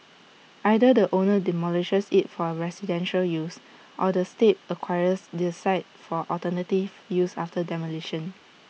either the owner demolishes IT for residential use or the state acquires the site for alternative use after demolition